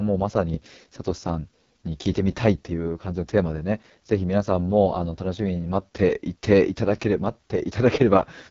もうまさにサトシさんに聞いてみたいっていう感じのテーマでね、ぜひ皆さんもあの楽しみに待っていていただければ、待っていただければ